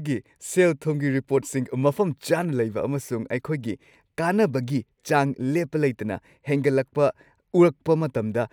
ꯁꯦꯜ-ꯊꯨꯝꯒꯤ ꯔꯤꯄꯣꯔꯠꯁꯤꯡ ꯃꯐꯝ ꯆꯥꯅ ꯂꯩꯕ ꯑꯃꯁꯨꯡ ꯑꯩꯈꯣꯏꯒꯤ ꯀꯥꯟꯅꯕꯒꯤ ꯆꯥꯡ ꯂꯦꯞꯄ ꯂꯩꯇꯅ ꯍꯦꯟꯒꯠꯂꯛꯄ ꯎꯔꯛꯄ ꯃꯇꯝꯗ